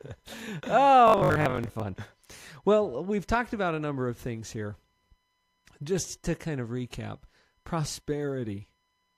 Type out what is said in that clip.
oh, we're having fun. Well, we've talked about a number of things here. Just to kind of recap, prosperity